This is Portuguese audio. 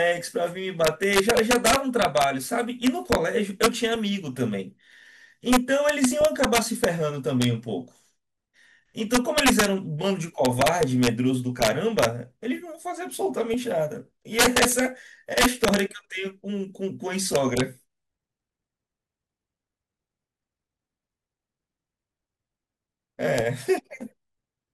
moleques pra vir me bater, já, já dava um trabalho, sabe? E no colégio eu tinha amigo também. Então, eles iam acabar se ferrando também um pouco. Então, como eles eram um bando de covarde, medroso do caramba, eles não vão fazer absolutamente nada. E essa é a história que eu tenho com, com, com a sogra. É,